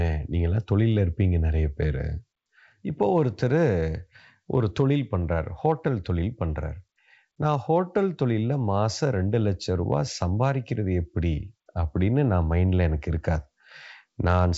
நீங்கள்லாம் தொழிலில் இருப்பீங்க நிறைய பேர் இப்போ ஒருத்தர் ஒரு தொழில் பண்ணுறார் ஹோட்டல் தொழில் பண்ணுறார் நான் ஹோட்டல் தொழிலில் மாதம் ரெண்டு லட்சம் ரூபா சம்பாதிக்கிறது எப்படி அப்படின்னு நான் மைண்டில் எனக்கு இருக்காது நான்